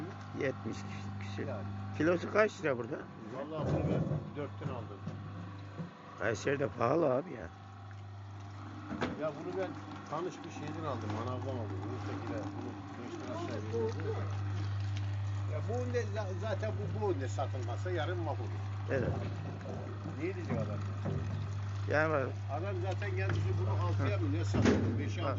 oluyor? 70 kişi. Yani. Kilosu kaç lira burada? Vallahi bunu ben 4'ten aldım. Kayseri'de pahalı abi ya. Ya bunu ben tanış bir şeyden aldım. Manavdan aldım. Bunu tekile. Bunu bu ne zaten bu bu ne satılmasa yarın mahvolur. Evet. Niye diyor adam? Yani var. Adam zaten kendisi bunu altıya mı ne satıldı? Beş aldım